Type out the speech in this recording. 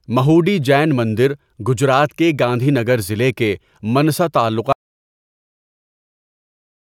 مہوڈی جین مندر گجرات کے گاندھی نگر ضلع کے منسا تعلقہ